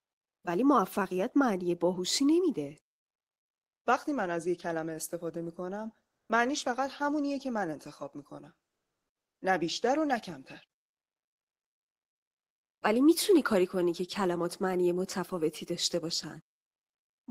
ولی موفقیت معنی باهوشی نمیده. وقتی من از یه کلمه استفاده میکنم معنیش فقط همونیه که من انتخاب میکنم. نه بیشتر و نه کمتر. ولی میتونی کاری کنی که کلمات معنی متفاوتی داشته باشن.